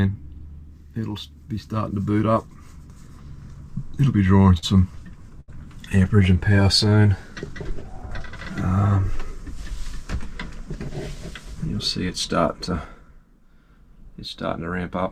it'll be starting to boot up it'll be drawing some amperage and power soon um, you'll see it start to it's starting to ramp up